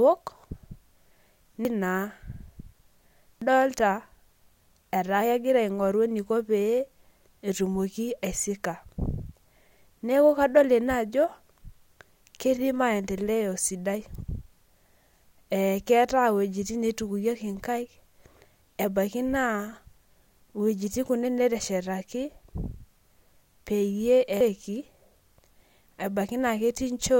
aaok naa adolta enegira aiko petumoki aisika neaku adolta ajo ketii maendeleo sapuk keeta wuejitin naitukieki nkaek ebaki na wuejitin nateshetaki peyie easishoreki ebaki na ketii